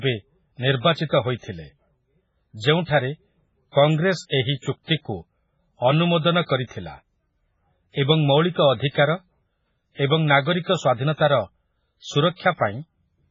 ଭାବେ ନିର୍ବାଚିତ ହୋଇଥିଲେ, ଯେଉଁଠାରେ କଂଗ୍ରେସ ଏହି ଚୁକ୍ତିକୁ ଅନୁମୋଦନ କରିଥିଲା ଏବଂ ମୌଳିକ ଅଧିକାର ଏବଂ ନାଗରିକ ସ୍ୱାଧୀନତାର ସୁରକ୍ଷା ପାଇଁ